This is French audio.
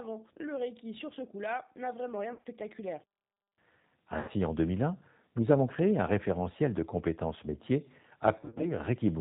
avant. Le Reiki sur ce coup-là n'a vraiment rien de spectaculaire. Ainsi, en 2001, nous avons créé un référentiel de compétences métiers appelé Reiki